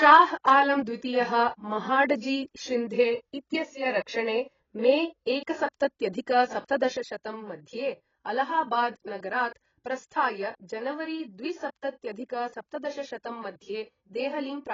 शाह् आलम् द्वितीयः, महाडजी शिन्धे इत्यस्य रक्षणे मे एकसप्तत्यधिक सप्तदशशतं मध्ये अलाहाबाद् नगरात् प्रस्थाय जनवरी द्विसप्तत्यधिक सप्तदशशतं मध्ये देहलीं